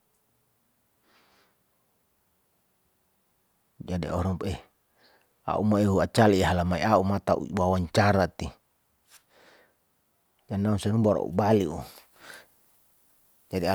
jadi aurob eh a'u meu huwei acale halamai a'u matau wawancara teh a'u balioh la